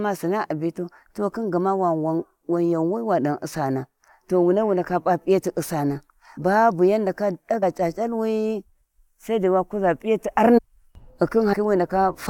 masina ghi a bitu lthin wanwa yauwi wa dighan usana babu yau ndaka daga c`ac`alwi saidai wa kuza p`iyati arni khin lacakhin wi ndaka